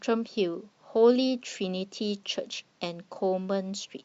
Outram Hill Holy Trinity Church and Coleman Street